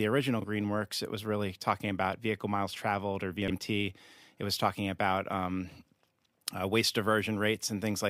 the original GreenWorks, it was really talking about vehicle miles traveled or VMT. It was talking about um, uh, waste diversion rates and things like